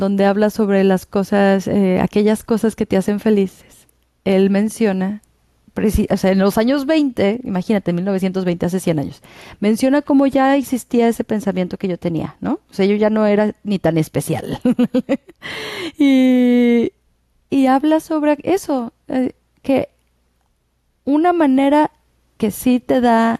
donde habla sobre las cosas, eh, aquellas cosas que te hacen felices, él menciona, o sea, en los años 20, imagínate, 1920, hace 100 años, menciona cómo ya existía ese pensamiento que yo tenía, ¿no? O sea, yo ya no era ni tan especial. y, y habla sobre eso, eh, que una manera que sí te da